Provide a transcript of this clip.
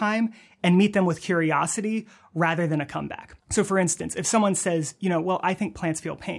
time and meet them with curiosity rather than a comeback. So, for instance, if someone says, you know, well, I think plants feel pain,